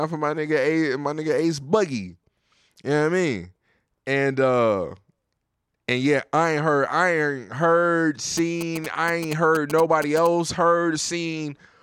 for my nigga Ace, my nigga Ace Buggy. You know what I mean? And uh and yeah, I ain't heard, I ain't heard, seen, I ain't heard nobody else heard, seen,